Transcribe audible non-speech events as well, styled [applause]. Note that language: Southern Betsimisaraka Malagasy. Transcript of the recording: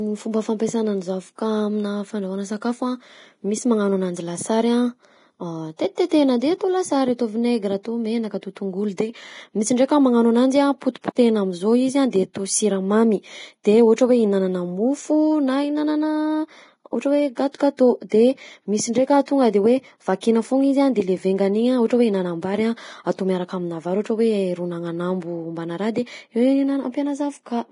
Ny fomba fampiasana ny zavokà aminà fandrahoana sakafo a: misy magnano ananjy lasary a [hesitation] tetitetehana de atao lasary, atao vinaigra, atao menaka, atao tongolo; de misy ndraika magnano ananjy a potipotehina am'izao izy a de atao siramamy, de ohatra hoe ihinanana mofo na ihinanana ohatra hoe gat-gâteau; de misy ndraika tonga de hoe vakiana foagna izy a de le vaigany igny a ohatra hoe ihinanam-bary a, atao miaraka aminà vary, ohatra hoe ron'agnanambo mbanà raha de io ihina- ampiana zavokà.